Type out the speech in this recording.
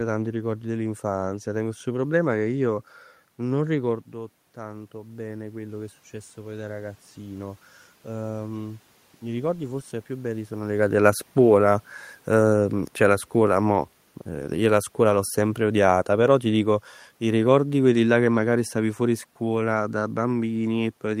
tant ricordi dell'infanzia. Teng stu problema che io non ricordo tanto bene quello che è successo poi da ragazzino. I ricordi forse più belli sono legati alla scuola. Ceh la scuola mo, io la scuola l'ho sempre odiata. Però ti dico i ricordi che magari stavi fuori scuola da bambini e poi ti